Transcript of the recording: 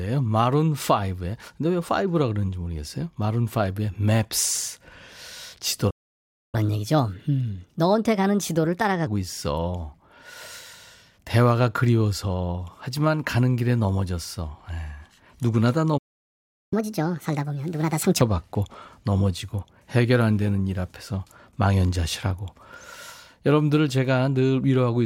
마룬 5의. 근데 왜 5라 그러는지 모르겠어요. 마룬 5의 맵스. 지도란 얘기죠. 음. 너한테 가는 지도를 따라가고 있어. 대화가 그리워서 하지만 가는 길에 넘어졌어. 에. 예. 누구나 다 넘어지죠. 살다 보면 누구나 다 상처받고 넘어지고 해결 안 되는 일 앞에서 망연자실하고 여러분들을 제가 늘 위로하고